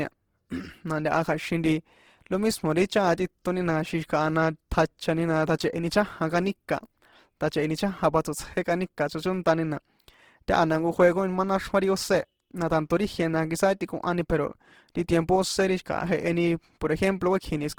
a na ntaha kja̱xin lo mismo ri chajan tꞌitoni na xi̱kaha tjachani na tjache̱he̱ni chajan kaníka̱ tjache̱heni chajan pa tsoṭsjé kaníka tsochóntani na taha na jnko juego má náxrjón ri ósé e na tanto ri ijie na quizá tꞌikohani pero ti tiempo ósé ri xi̱kaha ri jeheni por ejemplo kuékjini